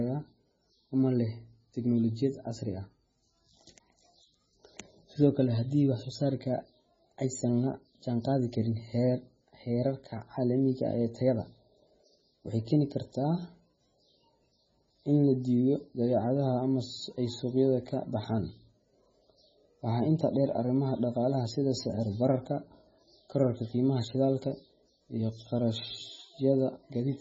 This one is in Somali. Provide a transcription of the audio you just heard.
ama leh tiknoolajiyad casri ah. Sidoo kale, haddii wax soo saarka aysan la jaanqaadi karin heerarka caalamiga ah ee tayada, waxay keeni kartaa in la diido badeecadaha ama ay suuqyada ka baxaan. Waxaa intaa dheer, arrimaha dhaqaalaha sida sicir bararka, kororka qiimaha shidaalka, iyo kharashyada